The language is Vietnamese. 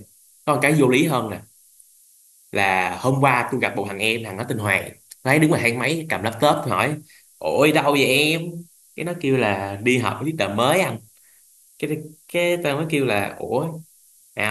còn cái vô lý hơn nè là hôm qua tôi gặp một thằng em thằng nó tên Hoàng nó ấy đứng ngoài thang máy cầm laptop tôi hỏi ôi đâu vậy em cái nó kêu là đi họp với leader mới anh cái cái tao mới kêu là ủa à,